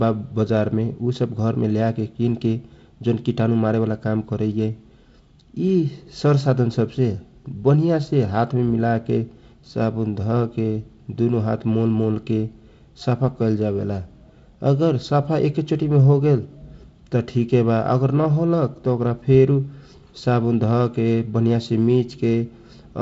घरमे ल्या के हातमे धके मोले के पराइए साफा होगेल त ठीक बा नत फेरू निमन से हात